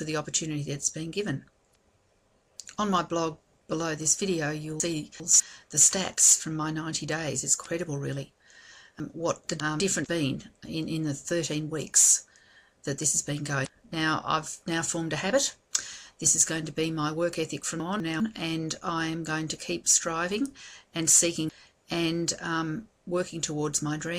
the opportunity that's been given. On my blog below this video, you'll see the stats from my 90 days. It's incredible, really um, what the difference been in, in the 13 weeks that this has been going Now I've now formed a habit. This is going to be my work ethic from now on and I am going to keep striving and seeking and um, working towards my dreams